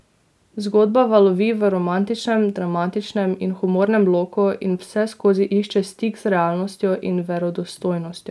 Zgodba valovi v romantičnem, dramatičnem in humornem loku in vseskozi išče stik z realnostjo in verodostojnostjo.